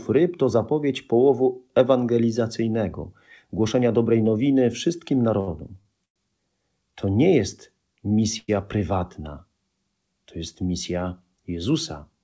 ryb to zapowiedź połowu ewangelizacyjnego, głoszenia dobrej nowiny wszystkim narodom. To nie jest misja prywatna, to jest misja Jezusa.